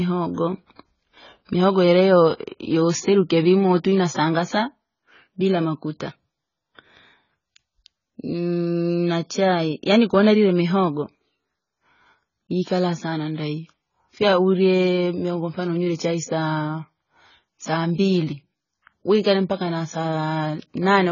mihogo, mihogo iriyo yoserakya vii motwi nasangasa, bila makuta, nh- nachai yaani konarire mihogo, yikala sana ndai, fyaure! Mihogo kwamfano unywire chai saa- saambili. Wikale mpaka na- saa- nane